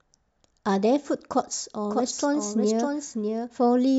are there food courts or restaurants near Fowlie